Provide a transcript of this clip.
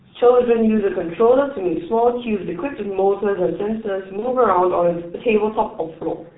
children use a controller to make small cubes equipped with motors and sensors move around on the tabletop or floor